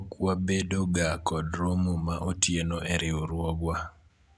wabedo ga kod romo ma otieno e riwruogwa